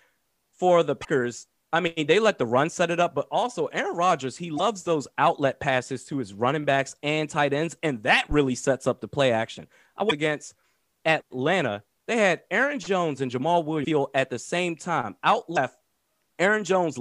For the Packers, I mean, they let the run set it up, but also Aaron Rodgers, he loves those outlet passes to his running backs and tight ends, and that really sets up the play action. I want against Atlanta. They had Aaron Jones and Jamal Williams field at the same time. Out left, Aaron Jones